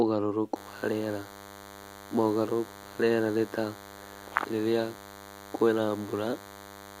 ũgarũrũku wa rĩera, mogarũrũku ma rĩera nĩ ta, rĩrĩa kwina mbura,